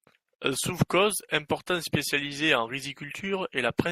Un sovkhoze important spécialisé en riziculture est la